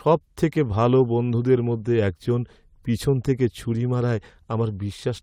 সবথেকে ভালো বন্ধুদের মধ্যে একজন পেছন থেকে ছুরি মারায় আমার বিশ্বাসটা